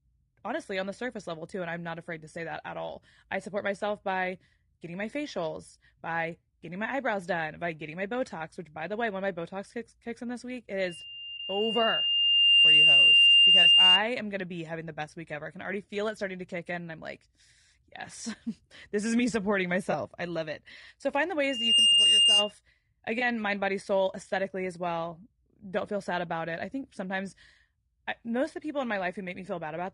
honestly on the surface level too and I'm not afraid to say that at all. I support myself by getting my facials, by getting my eyebrows done, by getting my Botox, which by the way, when my Botox kicks, kicks in this week, it is over for you hoes because I am going to be having the best week ever. I can already feel it starting to kick in and I'm like, yes, this is me supporting myself. I love it. So find the ways that you can support yourself. Again, mind, body, soul, aesthetically as well. Don't feel sad about it. I think sometimes I, most of the people in my life who make me feel bad about